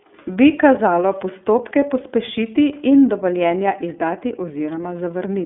Bi kazalo postopke pospešiti in dovoljenja izdati oziroma zavrniti?